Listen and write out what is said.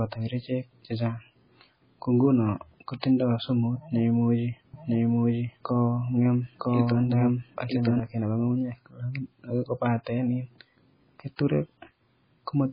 kerichek chechang, ko ngunon kotindo sumu neimuchi kongem kororonindab ngungunyek. kobaten keturek